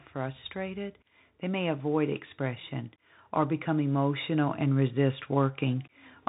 frustrated, they may avoid expression or become emotional and resist working